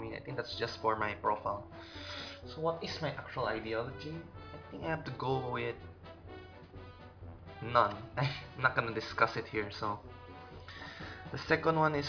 I think that's just for my profile. So what is my actual ideology? I think I have to go with None. I'm not gonna discuss it here, so. The second one is